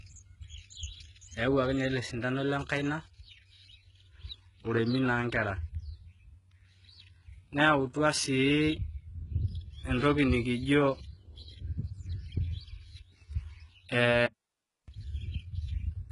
cannot get in small children they have bring the injection in the hand to kids they have also brought something we called eh.